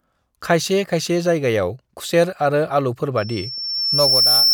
खायसे खायसे जायगायाव खुसेर आरो आलुफोरबादि नगदा